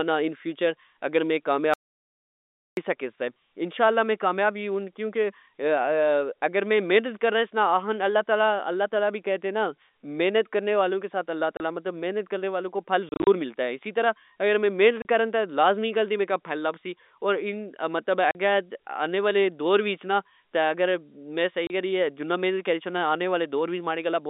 نا انفیوچر اگر میں سکےس تہ انشااللہ میں کامیاب وی ہون اگر میں مخنت کرناس نا آکھن آللہ وی کہتے نا مخنت کرنے والوں کے ساتھ اللہ مطلب مخنت کرنے والوں کو پھل ضرور ملتا ہے اسی طرع میں مخنت کرا تہ لاظمی گل دی مکہ پھل لبسی اور ان مطلب اہ اگہ آنے والے دور اچ نا میں سیہ کری جنا مخنت کری شوڑنا آنے والے دور وچ ماڑے مارے